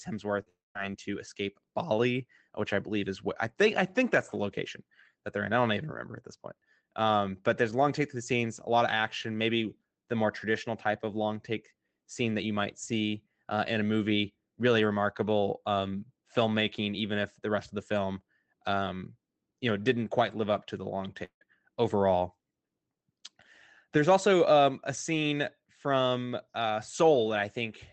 Hemsworth trying to escape Bali, which I believe is what I think. I think that's the location that they're in. I don't even remember at this point. Um, but there's a long take to the scenes, a lot of action, maybe the more traditional type of long take scene that you might see uh, in a movie. Really remarkable um, filmmaking, even if the rest of the film um, you know didn't quite live up to the long take overall. There's also um, a scene from uh, Soul that I think